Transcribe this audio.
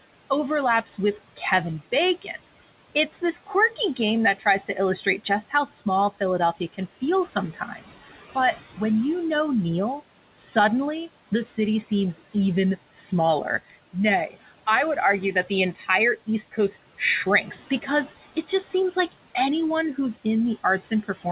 overlaps with Kevin Bacon. It's this quirky game that tries to illustrate just how small Philadelphia can feel sometimes. But when you know Neil, Suddenly, the city seems even smaller. Nay, I would argue that the entire East Coast shrinks because it just seems like anyone who's in the arts and performing